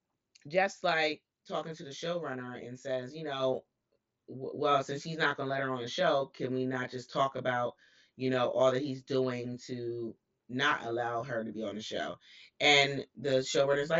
Jeff's like talking to the showrunner and says, you know, w- well, since he's not going to let her on the show, can we not just talk about, you know, all that he's doing to not allow her to be on the show. And the showrunner's like,